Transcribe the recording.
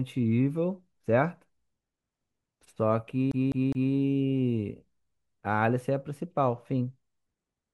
Evil, certo? Só que a Alice é a principal, fim.